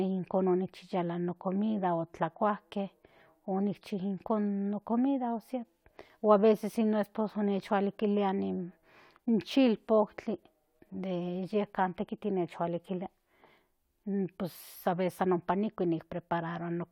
ijkon onichi yiyala no comida ojtalkuajke onikchi ijkon no comida siempre o aveces ino esposo chahuilkilia in chilpotli de yeka in tekitl nichinhuakilia aveces ompa nikuis oprepararua no